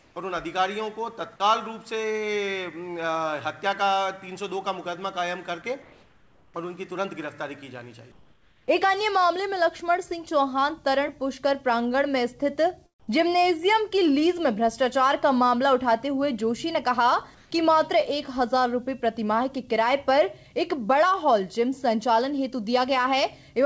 और उन अधिकारियों को तत्काल रूप से हत्या का 302 का मुकदमा कायम करके और उनकी तुरंत गिरफ्तारी की जानी चाहिए एक अन्य मामले में लक्ष्मण सिंह चौहान तरण पुष्कर प्रांगण में स्थित जिम्नेजियम की लीज में भ्रष्टाचार का मामला उठाते हुए जोशी ने कहा कि मात्र एक हजार रूपए प्रतिमाह के किराए पर एक बड़ा हॉल जिम संचालन हेतु दिया गया है